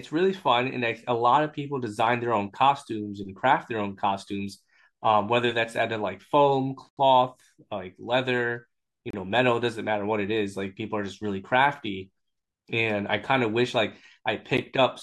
really fun, and I, a lot of people design their own costumes and craft their own costumes. Um, whether that's out of like foam, cloth, like leather, you know, metal, doesn't matter what it is. Like people are just really crafty and I kind of wish like I picked up